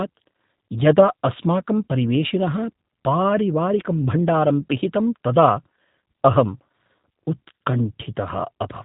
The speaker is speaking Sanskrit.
यदा अस्माकं परिवेशिनः पारिवारिकं भण्डारं पिहितं तदा अहम् उत्कण्ठितः अभवम्।